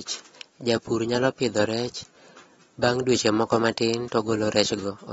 Japur nyalo pidho rech, bang' dweche moko matin, to ogolo rech go